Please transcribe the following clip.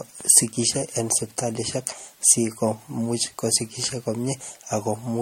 sikishie eng sipitalishek sikomuch kosigishie komyee akomuch